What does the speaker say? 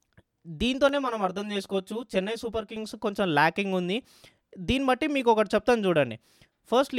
దీంతోనే మనం అర్థం చేసుకోవచ్చు చెన్నై సూపర్ కింగ్స్ కొంచెం ల్యాకింగ్ ఉంది దీన్ని బట్టి మీకు ఒకటి చెప్తాను చూడండి ఫస్ట్లీ